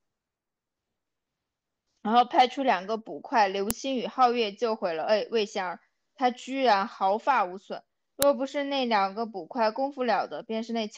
然后派出两个捕快流星与皓月救回了魏魏仙儿，他居然毫发无损。若不是那两个捕快功夫了得，便是那